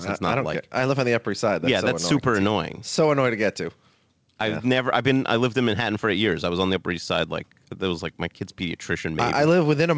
It's not I like care. I live on the Upper East Side. That's yeah, so that's annoying. super annoying. So annoying to get to. I've yeah. never. I've been. I lived in Manhattan for eight years. I was on the Upper East Side. Like that was like my kid's pediatrician. Maybe I, I live within a